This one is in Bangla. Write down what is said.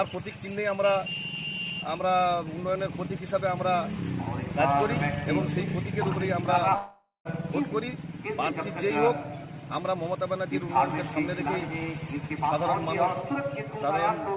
প্রতীক চিহ্নেই আমরা আমরা উন্নয়নের প্রতীক হিসাবে আমরা কাজ করি এবং সেই প্রতীকের উপরেই আমরা ভোট করি প্রার্থী যেই হোক আমরা মমতা ব্যানার্জির উন্নয়নকে সামনে রেখে সাধারণ মানুষ সাধারণ